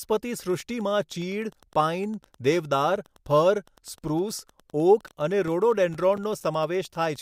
વનસ્પતિ સૃષ્ટિમાં ચીડ, pine, deodar, fir, spruce, oak અને રોડોડેન્ડ્રોનનો સમાવેશ થાય